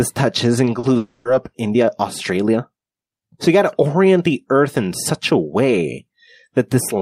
this touches include Europe, India, Australia. So you gotta orient the Earth in such a way that this